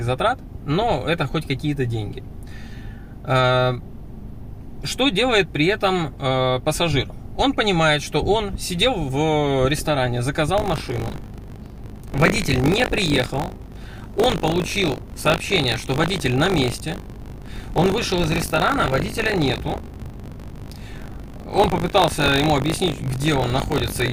затрат, но это хоть какие-то деньги. Что делает при этом пассажир? Он понимает, что он сидел в ресторане, заказал машину. Водитель не приехал. Он получил сообщение, что водитель на месте. Он вышел из ресторана, а водителя нету. Он попытался ему объяснить, где он находится,